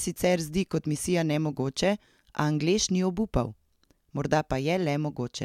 sicer zdi kot misija nemogoče, a Anglež ni obupal: "Morda pa je le mogoče.